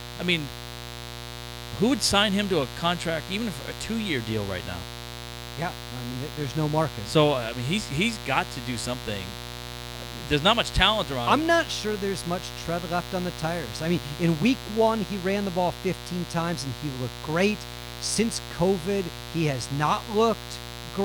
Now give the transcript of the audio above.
I mean who would sign him to a contract even for a 2 year deal right now yeah no, I mean th- there's no market so I mean he's he's got to do something there's not much talent around. I'm him. not sure there's much tread left on the tires. I mean, in week one, he ran the ball 15 times and he looked great. Since COVID, he has not looked